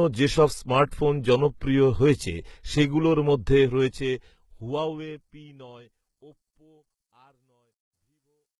যেসব স্মার্টফোন জনপ্রিয় হয়েছে সেগুলোর মধ্যে রয়েছে ‘হুয়াওয়ে পি নয়’, ‘ওপ্পো আর নয়’, ‘ভিভো